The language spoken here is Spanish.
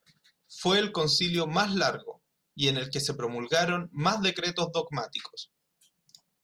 Fue el concilio más largo y en el que se promulgaron más decretos dogmáticos.